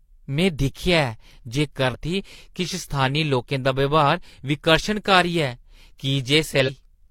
में दिक्खेआ ऐ जे प्रति किश स्थानी लोकें दा ब्यहार विकर्शनकारी ऐ की जे